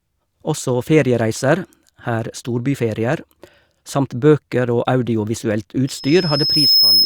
Også feriereiser, her storbyferier, samt bøker og audiovisuelt utstyr hadde prisfall